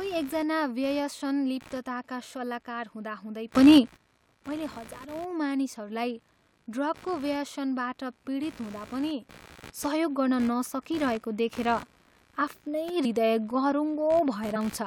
एकजना व्यसनलिप्तताका सल्लाहकार हुँदाहुँदै पनि मैले हजारौँ मानिसहरूलाई ड्रगको व्यसनबाट पीडित हुँदा पनि सहयोग गर्न नसकिरहेको देखेर आफ्नै हृयद गह्रुङ्गो भएर आउँछ।